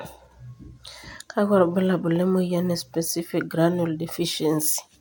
kakua irbulabol le moyian e specific granule deficiency?